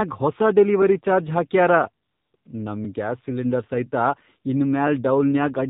ಹೊಸಾ delivery charge ಹಾಕ್ಯಾರ. ನಮ್ ಗ್ಯಾಸ್ ಸಿಲಿಂಡರ್ ಸೈತ ಇನ್ ಮ್ಯಾಲ್ ಡೌಲ್ನ್ಯಾಗ್